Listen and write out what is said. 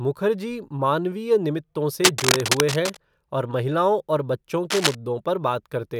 मुखर्जी मानवीय निमित्तों से जुड़े हुए हैं और महिलाओं और बच्चों के मुद्दों पर बात करते